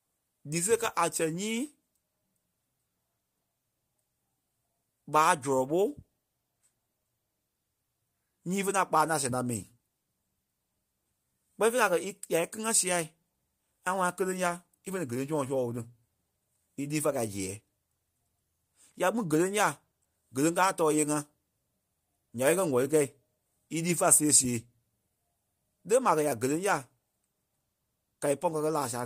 Lii sêe káa a sɛŋ nyíi ɓaâ zɔlɔ ɓó nyíi ífe na kpáaŋ ní a sɛŋ ńda mɛi. Kpɛ́ni fêi la a kɛ í- yai kíli ŋá siai ŋa ŋ̀wɛ̂lii ŋá kéleŋ yá ífe niî géleŋ sɔ̃ɔi sɔlɔ ɓo ní í líi fé pâi kɛ̂i a zêɛɛ. Ya kpîŋ géleŋ ya géleŋ káa tɔɔi íyee ŋá nya ɓé íkɛ ŋ̀wɛli kɛ̂i, ílii fé pâi sêe sêei lée ma a kɛ̀ ya géleŋ ya ka í pɔ̂ŋ ká kɛ́ laa sáa